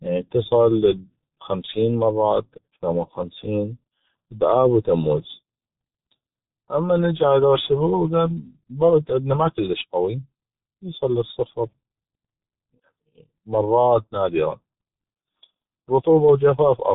يعني تصل 50 مرات اكثغ من 50 ب أب وتموز اما درجة البرودة ما كلش قوي عدنا تصل للصفر مرات نادره رطوبه وجفاف